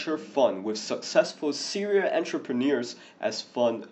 fund with successful serial entrepreneurs as fund